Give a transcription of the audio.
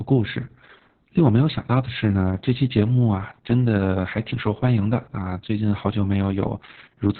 故事。令我没有想到的是呢，这期节目啊，真的还挺受欢迎的啊。最近好久没有有如此